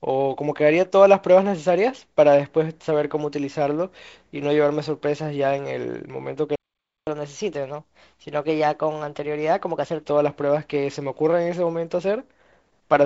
o como que haría todas las pruebas necesarias para después saber cómo utilizarlo y no llevarme sorpresas ya en el momento que lo necesite, ¿no? Sino que ya con anterioridad, como que hacer todas las pruebas que se me ocurran en ese momento hacer para